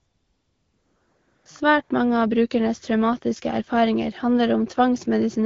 Svært mange av brukernes traumatiske erfaringer handler om tvangsmedisinering